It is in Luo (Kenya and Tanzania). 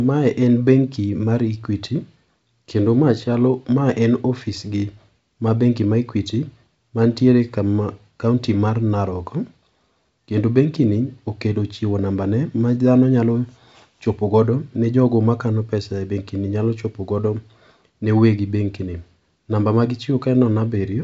mae en benki mar Equity kendo ma chalo ma en ofisgi ma bengi mar Equity mantiere kama kaunti mar Narok. Kendo benki ni okelo chiwo namba ne ma dhano nyalo chopo godo ne jogo makano pesa e benki ni nyalo chopo godo ne weg benki ni. Namba magichiwo kae en nono abiriyo